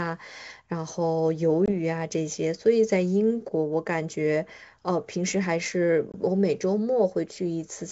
呀，然后鱿鱼呀这些，所以在英国，我感觉，哦，平时还是我每周末会去一次